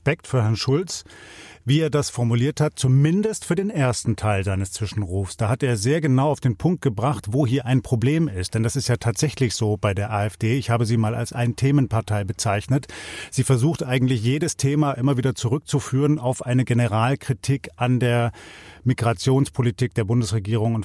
Respekt für Herrn Schulz, wie er das formuliert hat, zumindest für den ersten Teil seines Zwischenrufs. Da hat er sehr genau auf den Punkt gebracht, wo hier ein Problem ist. Denn das ist ja tatsächlich so bei der AfD. Ich habe sie mal als ein Themenpartei bezeichnet. Sie versucht eigentlich jedes Thema immer wieder zurückzuführen auf eine Generalkritik an der Migrationspolitik der Bundesregierung und